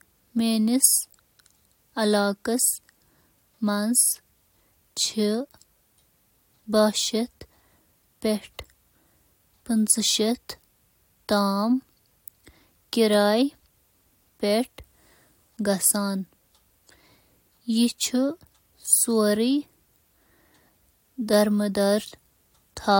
مےٚ چھُ باسان مُلکَس منٛز کِرایہِ پٮ۪ٹھ روزَن وٲلۍ ٪ترٕہ